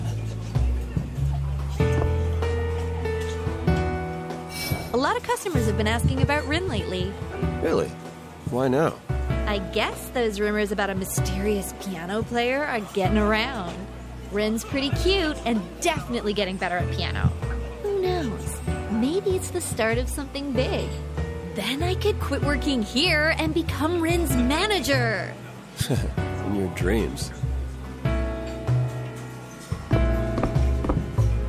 A lot of customers have been asking about Rin lately. Really? Why now? I guess those rumors about a mysterious piano player are getting around. Rin's pretty cute and definitely getting better at piano. Who knows? Maybe it's the start of something big. Then I could quit working here and become Rin's manager. In your dreams.